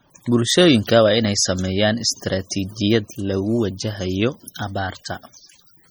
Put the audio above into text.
Bulshooyinka waa inay sameeyaan istaraatiijiyad lagu wajahayo abaarta.